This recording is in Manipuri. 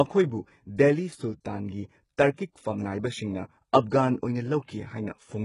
ꯃꯈꯣꯏꯕꯨ ꯗꯦꯜꯂꯤ ꯁꯨꯜꯇꯥꯟꯒꯤ ꯇꯔꯀꯤꯛ ꯐꯝꯅꯥꯏꯕꯁꯤꯡꯅ ꯑꯐꯒꯥꯟ ꯑꯣꯏꯅ ꯂꯧꯈꯤ ꯍꯥꯏꯅ